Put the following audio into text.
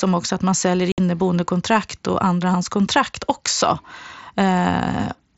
om också att man säljer inneboendekontrakt och andrahandskontrakt också. Eh,